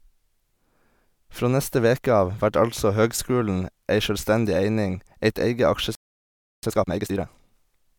Frå neste veke av vert altså høgskulen ei sjølvstendig eining, eit eige aksjeselskap med eige styre.